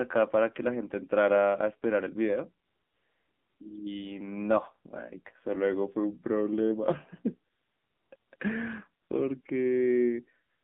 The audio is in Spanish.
acá para que la gente entrara a esperar el video. Y no, marica, eso luego fue un problema porque